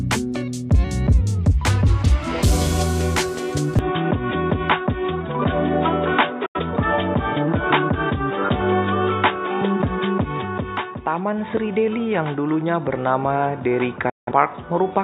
Taman Sri Deli yang dulunya bernama Derikan Park merupakan